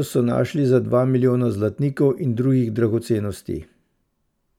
so našli za dva milijona zlatnikov in drugih dragocenosti.